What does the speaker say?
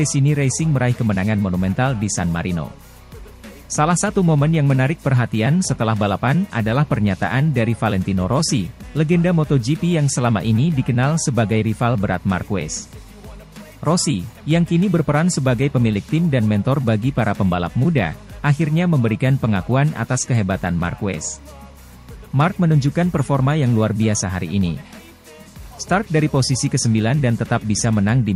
Gresini Racing meraih kemenangan monumental di San Marino. Salah satu momen yang menarik perhatian setelah balapan adalah pernyataan dari Valentino Rossi, legenda MotoGP yang selama ini dikenal sebagai rival berat Marquez. Rossi, yang kini berperan sebagai pemilik tim dan mentor bagi para pembalap muda, akhirnya memberikan pengakuan atas kehebatan Marquez. Mark menunjukkan performa yang luar biasa hari ini. Start dari posisi ke-9 dan tetap bisa menang di